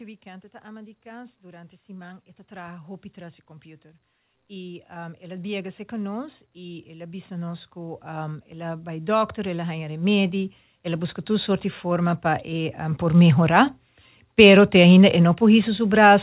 o weekend está americans, durante semana está trabalha hopi trazer computer. E um, ela viaja se conosco e ela avisa nos que um, ela vai doutor, ela tem remédio, ela busca toda sorte de forma para eh, um, por melhorar. pero tegen de en op hizo brasa